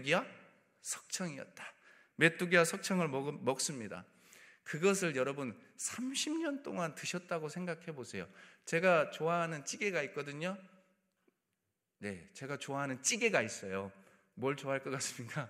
석청이었다. 메뚜기와 석청을 먹, 먹습니다. 그것을 여러분 30년 동안 드셨다고 생각해 보세요. 제가 좋아하는 찌개가 있거든요. 네, 제가 좋아하는 찌개가 있어요. 뭘 좋아할 것 같습니까?